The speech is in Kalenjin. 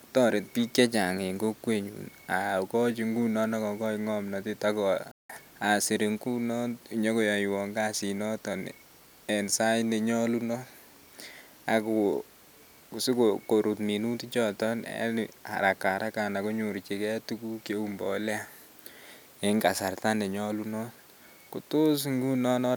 otoret biik chechang en kokwenyun akochi ngunon ak okochi ngomnotet ak asir ngunon inyokoyoiwon kasinoton en sait nenyolunot ak ko sikorut minuti choton en araka araka anan konyorchike tukuk cheu mbolea en kasarta nenyolunot, kotos ngunon